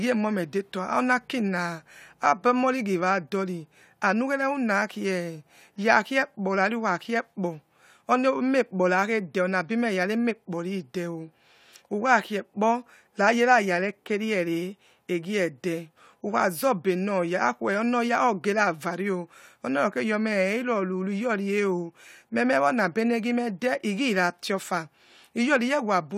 emome. deto honaking abom masorigniwatari, ha mukheveningkie ys kiekpo navi ukhaanikps paphede nabi meyara emek po ri deo akhabie kpo rayararanekerie egie de wahazbe noys hakuwe or geratare o onoyakhey pre che injorury nyon ech a mementonadienegime de igirs fiofa lyori yewaby